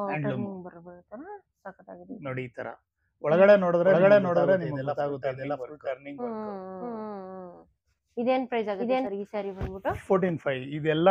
ನೋಡಿ ಈ ತರ ಒಳಗಡೆ ನೋಡಿದ್ರೆ ನಿಮಗೆ ಗೊತ್ತಾಗುತ್ತೆ ಇದೆಲ್ಲ ಫುಲ್ ಟರ್ನಿಂಗ್ ವರ್ಕ್ ಇದೇನ್ ಪ್ರೈಸ್ ಆಗುತ್ತೆ ಸರ್ ಈ ಸ್ಯಾರಿ ಬಂದ್ಬಿಟ್ಟು ಫೋರ್ಟೀನ್ ಫೈವ್ ಇದೆಲ್ಲ